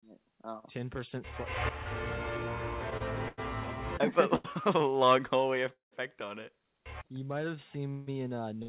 Oh. Ten percent. slow. I put a long hallway effect on it. You might have seen me in uh, No